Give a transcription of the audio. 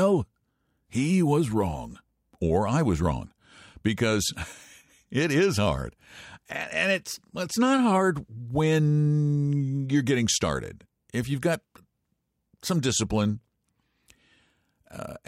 Well, he was wrong, or I was wrong, because it is hard. And it's, it's not hard when you're getting started. If you've got some discipline, uh,